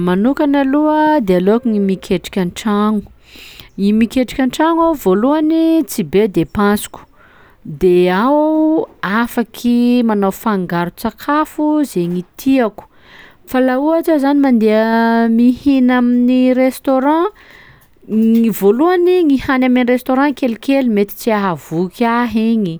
manokana aloha de aleoko gny miketrika an-tragno, i miketrika an-tragno aho voalohany tsy be depansiko de ao afaky manao fangaron-tsakafo zay nitiako, fa laha ohatsy aho zany mandeha mihina amin'ny restaurant gny voalohany gny hany amen'ny restaurant kelikely mety tsy hahavoky ahy igny